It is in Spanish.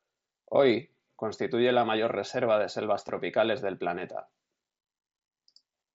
Hoy, constituye la mayor reserva de selvas tropicales del planeta.